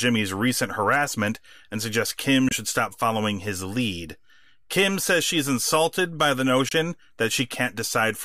Jimmy's recent harassment and suggests Kim should stop following his lead. Kim says she's insulted by the notion that she can't decide for